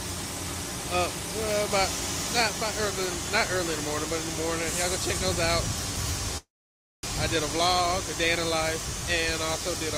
up about not early not early in the morning, but in the morning. Y'all go check those out. I did a vlog, a day in the life, and also did a